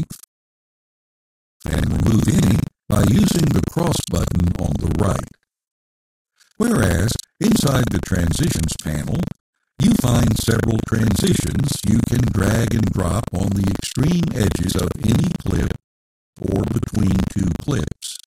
and remove any by using the cross button on the right. Whereas, inside the Transitions panel, you find several transitions you can drag and drop on the extreme edges of any clip or between two clips.